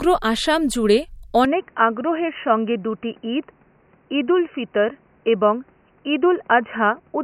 আসাম জুড়ে অনেক আগ্রহের সঙ্গে দুটি ঈদ ঈদ উল ফিতর এবং ঈদ উল আযহা